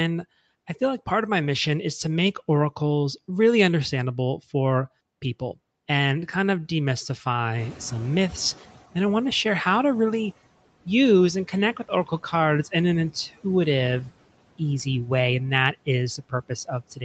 And I feel like part of my mission is to make oracles really understandable for people and kind of demystify some myths. And I want to share how to really use and connect with oracle cards in an intuitive, easy way. And that is the purpose of